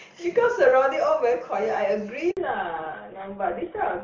because surrounding all very quiet I agree lah no but this type of